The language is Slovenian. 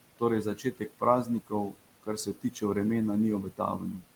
Torej začetek praznikov, kar se tiče vremena, ni obetaven.